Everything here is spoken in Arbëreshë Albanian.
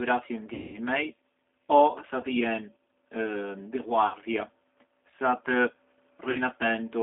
vrasjën animej o sa të jenë di ghuardhja, sa të rrinë atentu